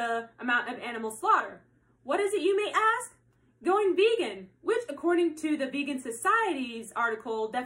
the amount of animal slaughter. What is it you may ask? going vegan, which according to the Vegan Society's article,